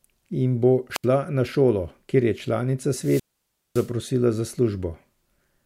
In bo šla na šolo, kjer je članica zaprosila za službo.